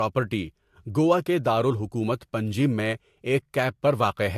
property Goa کے دارالحکومت پنجیم میں ایک کیپ پر واقع